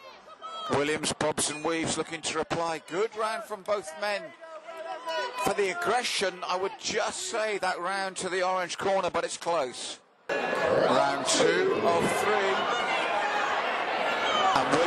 Williams bobs and weaves looking to reply. Good round from both men. For the aggression, I would just say that round to the orange corner, but it's close. Round two of three. And